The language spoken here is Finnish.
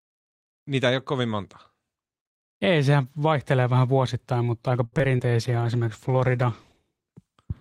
niitä ei ole kovin monta. Ei, sehän vaihtelee vähän vuosittain, mutta aika perinteisiä on esimerkiksi Florida,